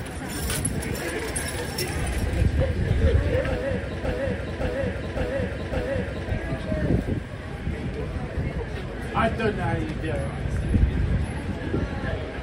they're you do there.